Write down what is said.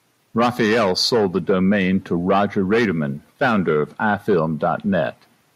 Raphael sold the domain to Rodger Raderman, founder of iFilm dot net.